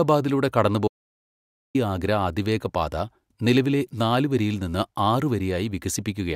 ഫരീദാബാദിലൂടെ കടന്നുപോകുന്ന ആഗ്ര അതിവേഗപാത നിലവിലെ നാലുവരിയിൽ നിന്ന് ആറുവരിയായി വികസിപ്പിക്കുകയാണ്.